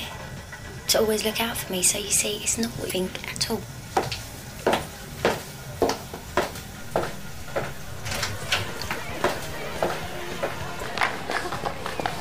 to always look out for me. So you see, it's not what think at all.